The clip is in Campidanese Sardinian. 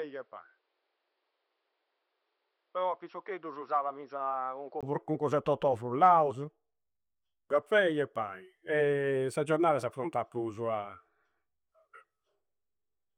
e pai. Però a piccioccheddusu s'usada finza u covor. U cosu e torto frullausu, caffei e pai. E sa giornada s'affronta prusu a.